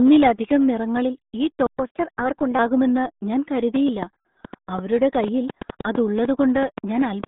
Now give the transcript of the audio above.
ഒന്നിലധികം നിറങ്ങളിൽ ഈ ടോസ്റ്റർ അവർക്കുണ്ടാകുമെന്ന് ഞാൻ കരുതിയില്ല, അവരുടെ കൈയിൽ അത് ഉള്ളതുകൊണ്ട് ഞാൻ